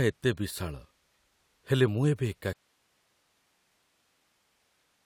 ଏତେ ବିଶାଳ, ହେଲେ ମୁଁ ଏବେ ଏକାକୀ,